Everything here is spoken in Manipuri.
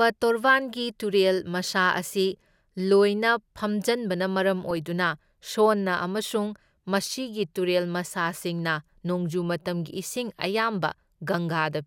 ꯇꯣꯔꯕꯥꯟꯒꯤ ꯇꯨꯔꯦꯜ ꯃꯁꯥ ꯑꯁꯤ ꯂꯣꯏꯅ ꯐꯝꯖꯟꯕꯅ ꯃꯔꯝ ꯑꯣꯏꯗꯨꯅ ꯁꯣꯟꯅ ꯑꯃꯁꯨꯡ ꯃꯁꯤꯒꯤ ꯇꯨꯔꯦꯜ ꯃꯁꯥꯁꯤꯡꯅ ꯅꯣꯡꯖꯨ ꯃꯇꯝꯒꯤ ꯏꯁꯤꯡ ꯑꯌꯥꯝꯕ ꯒꯪꯒꯥꯗ